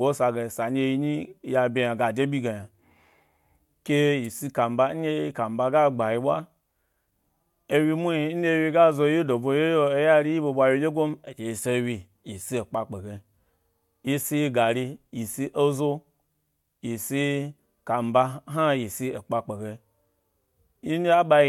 sa g eke yin yi ya bye yna ga de ɓyi ge yna, ke yisi kamba, nɗye yi kamba ya gba yi ɓwa ewyi muhni, ndye ‘ewyi ga zo yi edo bu’o yeye’o eya ri yi ɓe ɓwa wyi ɗye goom a ɗye yi si ewyi, yi si ekpa kpe ge, yi si gari, yi si ezo, yi si kamba hna yi si-ekpa kpe ge, nɗye a ɓayi